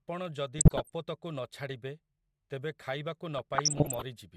ଆପଣ ଯଦି କପୋତକୁ ନ ଛାଡ଼ିବେ, ତେବେ ଖାଇବାକୁ ନ ପାଇ ମୁଁ ମରିଯିବି